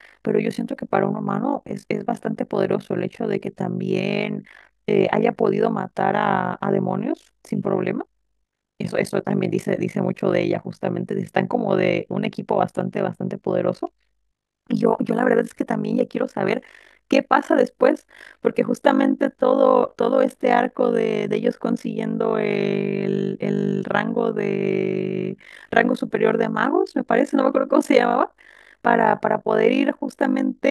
pero yo siento que para un humano es, es bastante poderoso el hecho de que también eh, haya podido matar a, a demonios sin problema. Eso, eso también dice, dice mucho de ella, justamente. Están como de un equipo bastante, bastante poderoso. Y Yo, yo la verdad es que también ya quiero saber qué pasa después, porque justamente todo, todo este arco de, de ellos consiguiendo el, el rango de rango superior de magos, me parece, no me acuerdo cómo se llamaba, para, para poder ir justamente